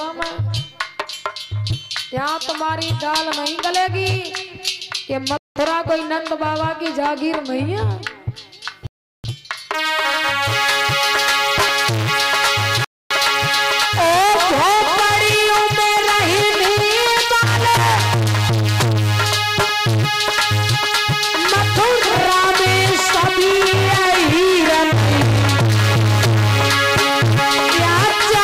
में यहाँ तुम्हारी दाल नहीं गलेगी कि मथुरा कोई नंद बाबा की जागीर नहीं है